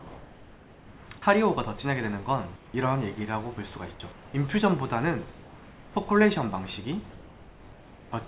하리오가 더 진하게 되는 건 이러한 얘기라고 볼 수가 있죠. 인퓨전보다는 퍼콜레이션 방식이 더